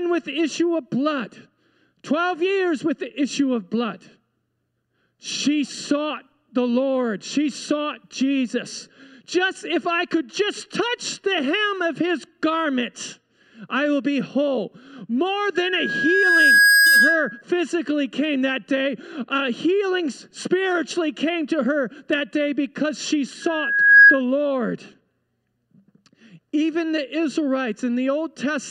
with the issue of blood, 12 years with the issue of blood, she sought the Lord, she sought Jesus. Just if I could just touch the hem of his garment I will be whole. More than a healing to her physically came that day, a healing spiritually came to her that day because she sought the Lord. Even the Israelites in the Old